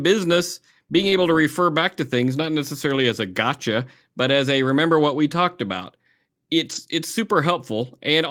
business, being able to refer back to things, not necessarily as a gotcha, but as a remember what we talked about. It's it's super helpful. And